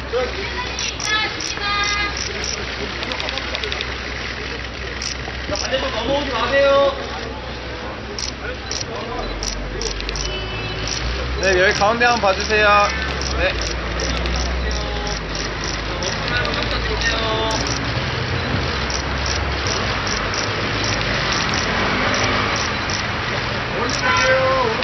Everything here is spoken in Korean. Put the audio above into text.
반대쪽 넘어오지 마세요 네 여기 가운데 한번 봐주세요 네